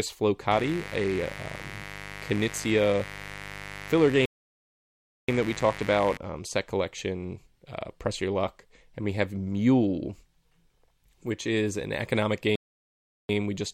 Flohcati, a um, Knizia filler game that we talked about, um, set collection, uh, press your luck, and we have Mule, which is an economic game. We just